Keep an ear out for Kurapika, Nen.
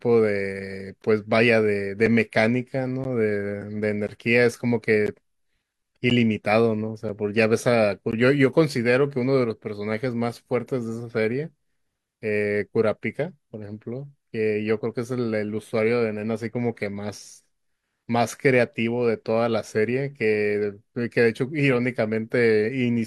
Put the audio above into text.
de, pues vaya, de, de mecánica, ¿no? De, de energía es como que ilimitado, ¿no? O sea, pues ya ves a, pues, yo, yo considero que uno de los personajes más fuertes de esa serie, eh, Kurapika, por ejemplo, que yo creo que es el, el usuario de Nen así como que más más creativo de toda la serie, que, que de hecho irónicamente